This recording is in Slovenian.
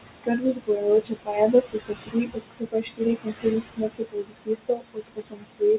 Skrb vzbujajoče pa je, da so se tri od skupaj štirih nasilnih smrti policistov od osamosvojitve